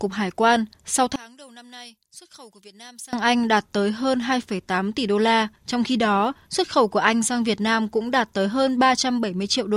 cục Hải quan, 6 tháng đầu năm nay, xuất khẩu của Việt Nam sang Anh đạt tới hơn 2,8 tỷ đô la, trong khi đó, xuất khẩu của Anh sang Việt Nam cũng đạt tới hơn 370 triệu đô